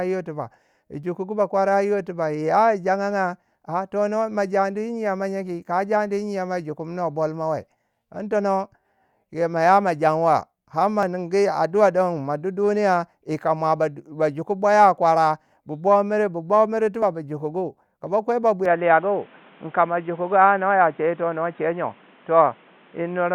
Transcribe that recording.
yiro tiba. yi jokugu bakwara yiro tiba yi jukugu bakwara yira tiba. Yi yai jangwa ah toh no ma jandi yi nyen mo ngye ko?kai jandiyi nyem mau wu jukugi bolmo we. Don tono yo mo ya ma januwa. har ma ningi addua don. ma du duniya yikama ba- ba juku boya kwara. bu bo miri bu bo miri tiba bu jukugu. kama kwai ba buya liyagu kama jukugu ah no ya chei ito no che nyoi. Toh yi